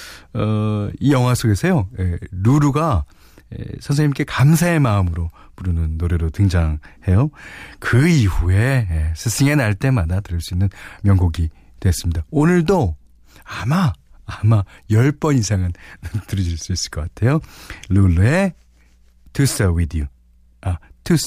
어, 이 영화 속에서요. 에, 예, 루루가 에, 예, 선생님께 감사의 마음으로 부르는 노래로 등장해요. 그 이후에 에, 예, 스승의 날 때마다 들을 수 있는 명곡이 됐습니다. 오늘도 아마 아마 10번 이상은 들으실 수 있을 것 같아요. 룰루의 To Sir With You. 아, To